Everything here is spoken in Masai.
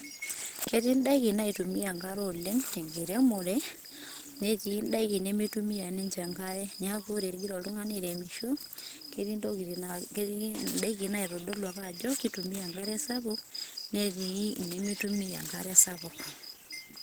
ketii indaiki naitumia enkare oleng', te enkiremore, netii indaiki nemeitumia ninche enkare. neaku ore ingira oltung'ani airemisho, ketii indaiki naitodolu ake ajo keitumia enkare sapuk netii nemeitumia enkare sapuk.